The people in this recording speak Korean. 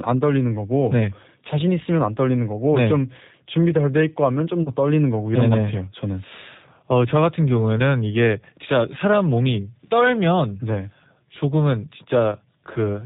안 떨리는 거고 네. 자신 있으면 안 떨리는 거고 네. 좀 준비 덜돼 있고 하면 좀 떨리는 거고 이런 네것 같아요. 저는. 어저 같은 경우에는 이게 진짜 사람 몸이 떨면 네. 조금은 진짜 그